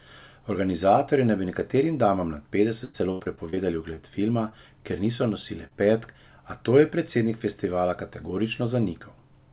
Organizatorji naj bi nekaterim damam nad petdeset celo prepovedali ogled filma, ker niso nosile petk, a to je predsednik festivala kategorično zanikal.